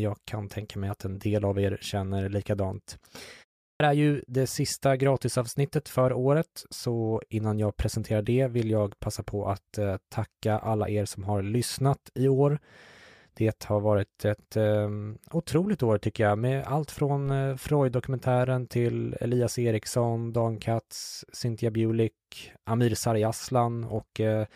Jag kan tänka mig att en del av er känner likadant. Det är ju det sista gratisavsnittet för året, så innan jag presenterar det vill jag passa på att eh, tacka alla er som har lyssnat i år. Det har varit ett eh, otroligt år tycker jag med allt från eh, Freud-dokumentären till Elias Eriksson, Dan Katz, Cynthia Bulik, Amir Sarjaslan och eh,